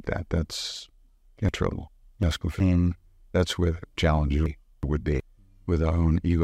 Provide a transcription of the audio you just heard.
that. That's asking for trouble. And that's where the challenges would be with our own